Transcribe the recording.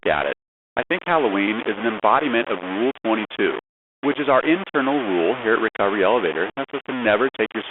at it. I think Halloween is an embodiment of Rule 22, which is our internal rule here at Recovery Elevator that says to never take